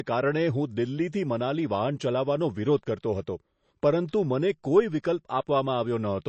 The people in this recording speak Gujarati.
કારણે હું દિલ્હીથી મનાલી વાહન ચલાવવાનો વિરોધ કરતો હતો, પરંતુ મને કોઈ વિકલ્પ આપવામાં આવ્યો ન હતો.